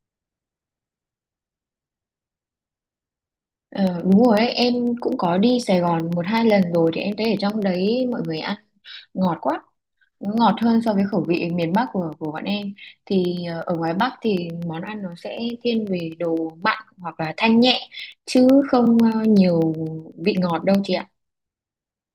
Ờ, đúng rồi ấy. Em cũng có đi Sài Gòn một hai lần rồi thì em thấy ở trong đấy mọi người ăn ngọt quá nó ngọt hơn so với khẩu vị miền Bắc của của bọn em thì ờ, ở ngoài Bắc thì món ăn nó sẽ thiên về đồ mặn hoặc là thanh nhẹ chứ không ờ, nhiều vị ngọt đâu chị ạ